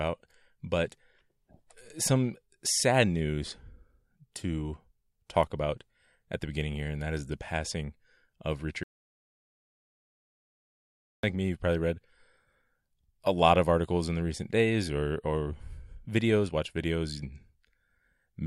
about, but uh, some sad news to talk about at the beginning here, and that is the passing of Richard like me, you've probably read a lot of articles in the recent days or or videos, watch videos, and